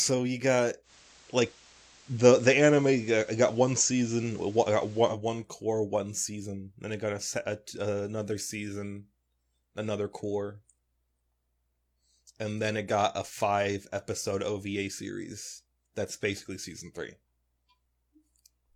So you got like the the anime got, got one season, got one, one cour one season, then it got a, a another season, another cour. And then it got a five episode OVA series. That's basically season three.